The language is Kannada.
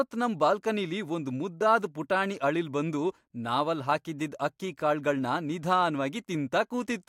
ಇವತ್ ನಮ್ ಬಾಲ್ಕನಿಲಿ ಒಂದ್ ಮುದ್ದಾದ್ ಪುಟಾಣಿ ಅಳಿಲ್ ಬಂದು ನಾವಲ್ಲ್ ಹಾಕಿದ್ದಿದ್ ಅಕ್ಕಿ ಕಾಳ್ಗಳ್ನ ನಿಧಾನ್ವಾಗಿ ತಿಂತಾ ಕೂತಿತ್ತು.